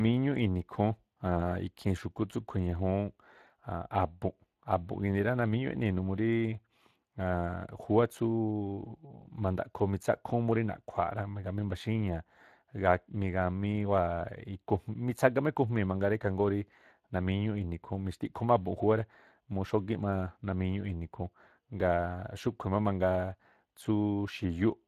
namíñúꞌ ini̱ ikhúún, ikhii̱n ñajuu̱n a̱bu̱nꞌ, a̱bu̱nꞌ ginii rá, namíñúꞌ e̱ꞌnii̱ a̱a̱n khúwá tsúú ma̱ndaꞌkhoo mitsáꞌkhúú múri naꞌkhua̱a̱ꞌ rá, migamíi mbaxíñaa̱, gaꞌ migamíí wáa̱ ikuj mitsaga má ikujmii̱ mangaa rá, ikhaa jngóó rí namíñúꞌ ikhúún, mixtiꞌkhuun má a̱bu̱n khúwá rá mu xógíi̱nꞌ má namíñúꞌ ini̱ ikhúún. Ngaa̱ xúꞌkhui̱ má mangaa tsúú xi̱yúꞌ